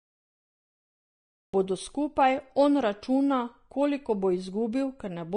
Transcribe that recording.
bodo skupaj, on računa, koliko bo izgubil, ker ne bo